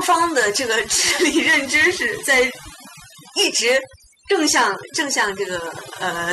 方的这个 智力认知是在一直正向正向这个呃